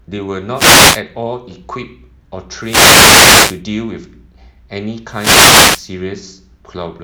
they were not at all equipped or trained to deal with any kind of serious problem